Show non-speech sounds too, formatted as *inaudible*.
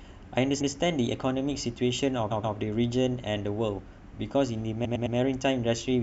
*noise* I understand the economic situation of the region and the world because in the maritime industry